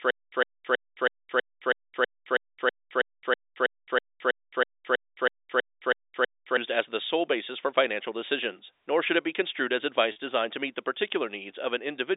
strength used as the sole basis for financial decisions, nor should it be construed as advice designed to meet the particular needs of an individual's